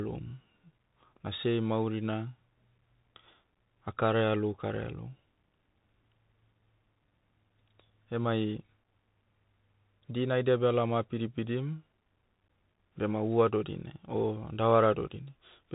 loum. Asiai maurina, ah karaia lou karaia loum. Emai, dina aidia beh alaom ah pidipidim, bema hua dodinai, o, davara dodinai.